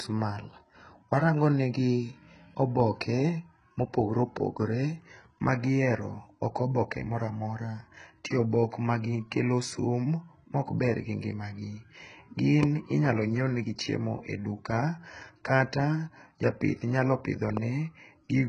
omusmal. Warango ne gi oboke mopogore opogore ma giero ok oboke moramora. Ntie obok makelo sum mok ber gi ngima .Gi gin inyalo nyiew ne gi chiemo e duka kata japith nyalo pidho ne gi gigo